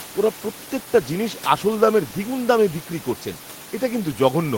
ওঁরা প্রত্যেকটা জিনিস আসল দামের দ্বিগুণ দামে বিক্রি করছেন। এটা কিন্তু জঘন্য